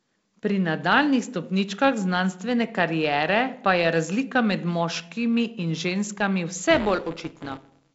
Pri nadaljnjih stopničkah znanstvene kariere pa je razlika med moškimi in ženskami vse bolj očitna.